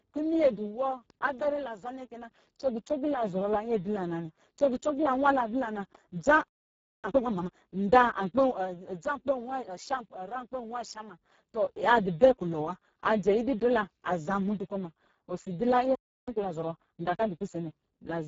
kɔ miye ba du wɔ abɛrɛ la nza nɛ kɛ na cɛn kutun kɔ la zɔrɔ la nyi ablila nanɛ cɛ kucɔ ku lazɔrɔ la nyi ablila nanɛ cɛkucɔ kɔ la wa la ablila na dza akpɛ wa mma me ayra akpɛ wa sha ma azaa mudu kɔ na osi dɔ la ayɛ kɔ lɔzɔɔ nqa kɔ a dɔ pisɛ nɛ daza